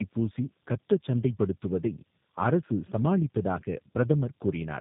பூசி கற்றச் சந்தைப்படுத்தப்படுவதை அரசு சமாளித்ததாகப் பிரதமர் கூறினார்.